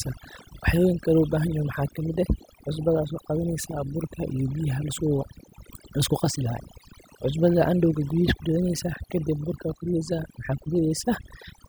wax yabonyinka lobaxanyoho waxa kamid eh, cusbada soqadaneysa, burka iyo biya laskuqasilaxay, cusbada andowga Gudixi kuridaneysa, kadib burka kurideysa maxa kurideysa,